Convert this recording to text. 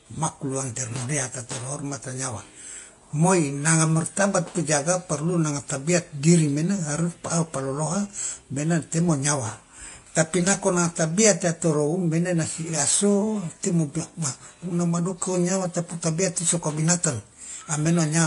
makluk yang termulia atau terhormat nyawa moi nanga martabat pa jaga parlu nanga tabiat diri mena harus pa aho pa loloha mena temo nyawa tapi nako nanga tabiat yatorou mena inasi aso temo una madoke nyawa tapi tabeat sokobinatang a maena o nyawa